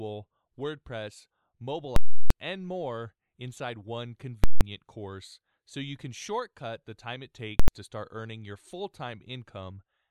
WordPress, mobile and more inside one convenient course so you can shortcut the time it takes to start earning your full time income